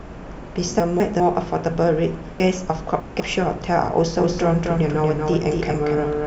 besides the more affordable rates guests of capsule hotels are also drawn to their novelty and camera